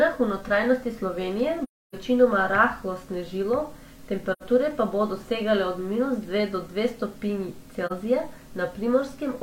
v notranjosti Slovenije večinoma rahlo snežilo, temperature pa bodo segale od minus dve do dve stopinji Celzija, na Primorskem